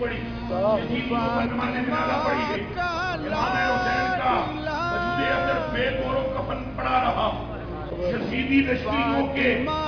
पड़ी नमाज जनाजा पड़ी गई इमाम तो हुसैन का अंदर बेपोरो कफन पड़ा रहा शसीदी नशीनों के